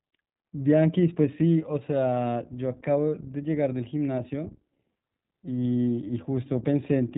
Bianquis, pues sí, o sea, yo acabo de llegar del gimnasio y, y justo pensé en